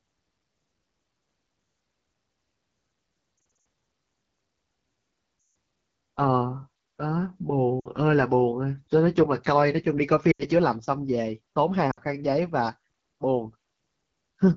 ờ đó buồn ơi là buồn á. Cho nên nói chung là coi nói chung đi coi phim chữa lành xong về tốn hai hộp khăn giấy và buồn